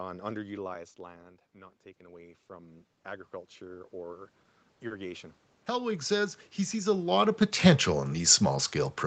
on underutilized land, not taken away from agriculture or irrigation. Helwig says he sees a lot of potential in these small scale